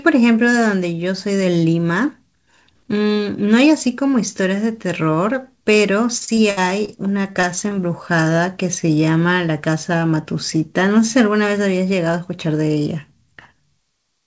por ejemplo, de donde yo soy de Lima, mm, no hay así como historias de terror, pero sí hay una casa embrujada que se llama la Casa Matusita. No sé si alguna vez habías llegado a escuchar de ella.